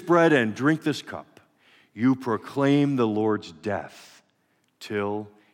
bread and drink this cup, you proclaim the Lord's death till